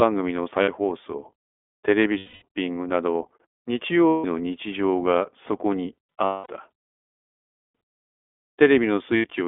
番組の再放送、テレビピングなど日曜の日常がそこにあた。テレビのスチを